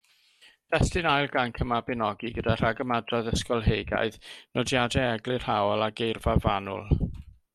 Testun ail gainc y Mabinogi gyda rhagymadrodd ysgolheigaidd, nodiadau eglurhaol a geirfa fanwl.